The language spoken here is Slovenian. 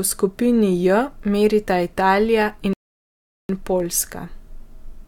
v skupini J merita Italija in Poljska.